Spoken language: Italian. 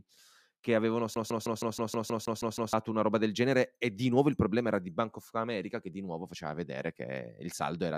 che avevano segnalato una roba del genere e di nuovo il problema era di Bank of America che di nuovo faceva vedere che il saldo era